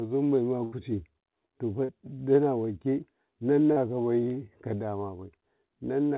kazonbema kuti danawake nannakabe kadamabe nannakabe